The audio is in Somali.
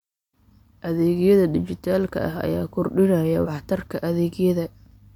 Adeegyada dijitaalka ah ayaa kordhinaya waxtarka adeegyada.